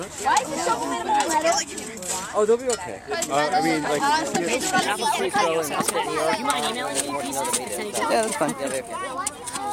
was that? Why is Oh, they'll be okay. Uh, I mean, like, You mind emailing me Yeah, that's fine. They'll be okay.